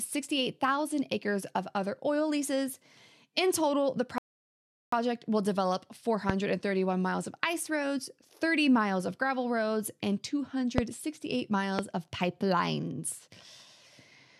68,000 acres of other oil leases. In total, the project will develop 431 miles of ice roads, 30 miles of gravel roads, and 268 miles of pipelines.